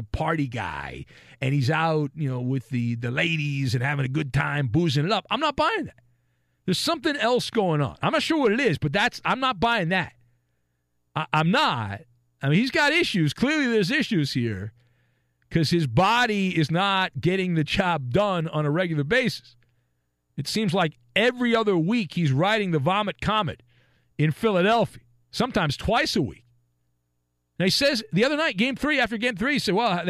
a party guy and he's out, you know, with the the ladies and having a good time, boozing it up. I'm not buying that. There's something else going on. I'm not sure what it is, but that's I'm not buying that. I, I'm not. I mean, he's got issues. Clearly, there's issues here because his body is not getting the job done on a regular basis. It seems like every other week he's riding the vomit comet in Philadelphia sometimes twice a week. Now he says the other night, game three, after game three, he said, Well,